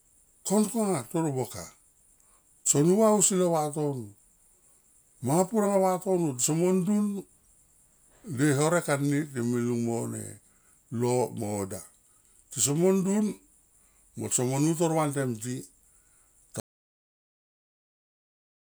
kon tonga toro boka son nu va ausi lo vatono manga pur anga vatono somo ndun ge horek anini me lung mo ne low mo order tisomon ndun mo tsomon utor vantem ti tanga